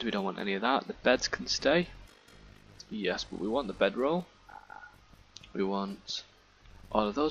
we don't want any of that. The beds can stay. Yes, but we want the bedroll. We want all of those